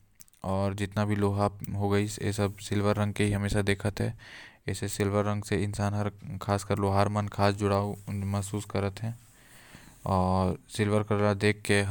रंग हो गाइस अउर सिल्वर होती बहुत कुछ जैसे